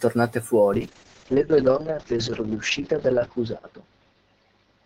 Ritornate fuori, le due donne attesero l'uscita dell'accusato.